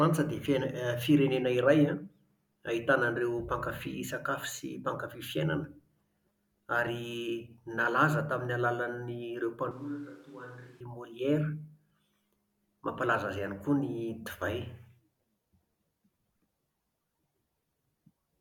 Frantsa dia fiain-firenena iray an, ahitana ireo mpankafy sakafo sy mpankafy fiainana, ary nalaza tamin'ny alàlan'ny ireo mpanoratra toa an-dry Molière. Mampalaza azy ihany koa ny divay